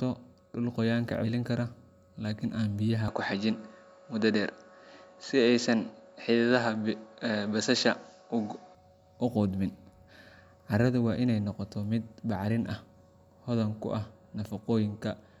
dhul qoyaanka celin kara laakiin aan biyaha ku xajin muddo dheer, si aysan xididdada basasha u qudhmin. Carradu waa inay noqotaa mid bacrin ah, hodan ku ah nafaqooyinka,